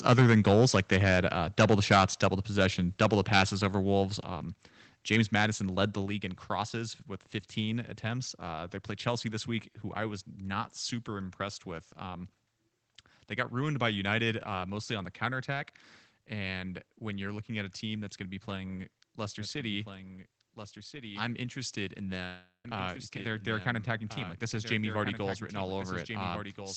other than goals. Like they had uh, double the shots, double the possession, double the passes over Wolves. Um, James Maddison led the league in crosses with 15 attempts. Uh, they played Chelsea this week, who I was not super impressed with. Um, they got ruined by United uh, mostly on the counterattack. And when you're looking at a team that's going to be playing Leicester City, I'm interested in them. Uh, they're they're kind of attacking team. Like this has Jamie Vardy goals written all over it. Uh, six